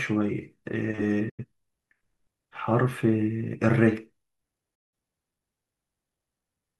شوية آه، حرف الر